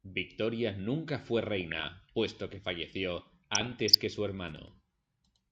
Victoria nunca fue Reina, puesto que falleció antes que su hermano.